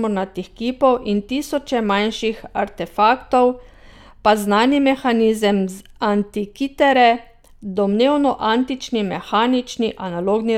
marmornatih kipov in tisoče manjših artefaktov, pa znani mehanizem z Antikitere, domnevno antični mehanični analogni